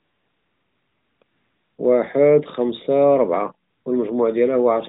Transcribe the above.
واحد خمسة أربعة والمجموع ديالها هو عشرة.